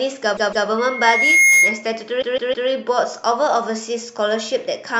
government bodies and statutory boards offer overseas scholarship that come